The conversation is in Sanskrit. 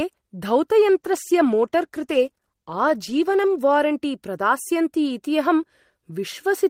धौतयन्त्रस्य मोटर् कृते आजीवनं वारण्टी प्रदास्यन्ति इति अहं विश्वसितुं